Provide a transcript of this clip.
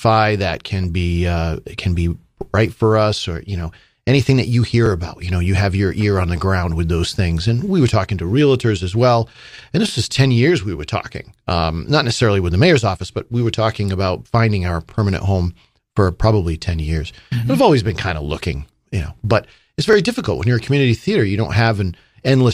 that can be uh, can be right for us, or you know, anything that you hear about. You know, you have your ear on the ground with those things. And we were talking to realtors as well. And this is 10 years we were talking, um, not necessarily with the mayor's office, but we were talking about finding our permanent home for probably 10 years. Mm-hmm. I've always been kind of looking, you know, but it's very difficult when you're a community theater. You don't have an endless